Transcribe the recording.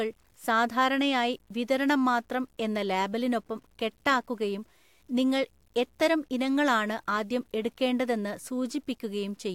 സാധാരണയായി 'വിതരണം മാത്രം' എന്ന ലേബലിനൊപ്പം കെട്ടാക്കുകയും നിങ്ങൾ എത്തരം ഇനങ്ങളാണ് ആദ്യം എടുക്കേണ്ടതെന്ന് സൂചിപ്പിക്കുകയും